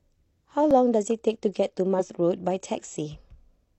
how long does it take to get to Margoliouth Road by taxi